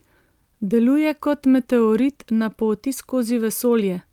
Deluje kot meteorit na poti skozi vesolje.